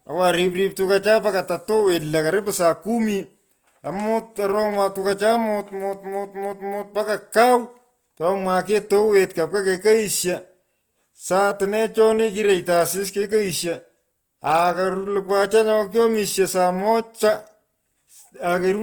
owan riprip tukuchan mpaka to tuwit lo karipu saa kumi amut. arong’wan tukachan mut mut mut mut mut mpaka kau. Tomwan kituwit. kuoka kekoghisho. soutine choni kirotyo asis kekoghisgko ake rur aghocha lukwo nyo ko kyomisho saa mocha.